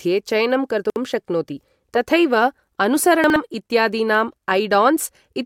चयनं कर्तुं शक्नोति, तथैव अनुसरणम् इत्यादीनां ऐड ऑन्स्